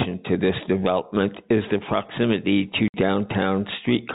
to this development is the proximity to downtown streetcar